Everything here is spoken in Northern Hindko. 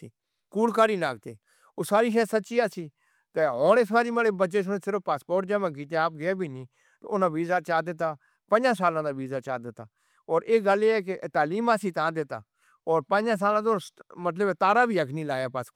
توں کُڑے دی نئیں لگدی۔ اوہ ساری کَشش سچی نہ سی تاں عورتاں نے بچے صرف پاسپورٹ جمع دے نال ایہ وی نہیں تاں انہاں نوں ویزا چاہیدا سی۔ پنج سال دا ویزا چاہیدا سی تے اک گَرل ہے کہ تعلیم اصلی تانڈے سی تے پنج سال تاں مطلب تارا وی نہ لگا پاسپورٹ